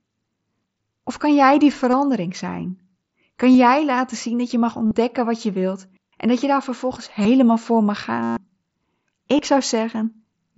Of kan jij die verandering zijn? Kan jij laten zien dat je mag ontdekken wat je wilt en dat je daar vervolgens helemaal voor mag gaan? Ik zou zeggen: